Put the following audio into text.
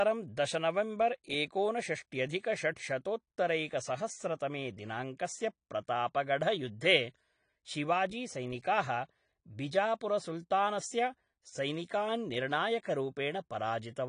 दश नवेम्बर् एकोनषष्ट्यधिकषड्शतोत्तरैकसहस्रतमे दिनाङ्कस्य प्रतापगढयुद्धे, शिवाजीसैनिकाः बिजापुरसुल्तनतस्य सैनिकान् निर्णायकरूपेण पराजितवन्तः।